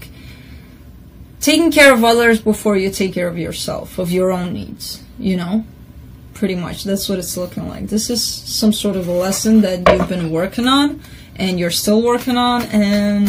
taking care of others before you take care of yourself, of your own needs, you know? pretty much. That's what it's looking like. This is some sort of a lesson that you've been working on and you're still working on and